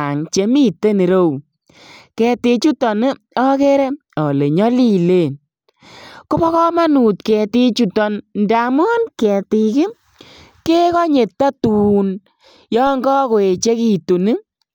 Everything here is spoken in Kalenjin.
chemiten ireu, ketichuton okere ole nyolilen ketichuton kobo komonut ketichuton ndamun ketik ii kekonye tatun yon kokoechekitun ii